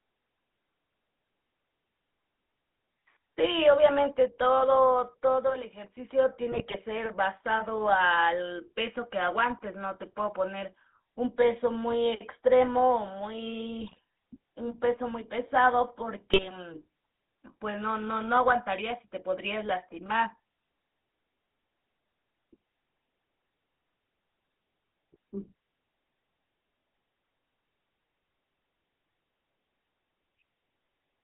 Sí, obviamente todo, todo el ejercicio tiene que ser basado al peso que aguantes, no te puedo poner un peso muy extremo o muy, un peso muy pesado porque mm, pues no, no, no aguantarías y te podrías lastimar.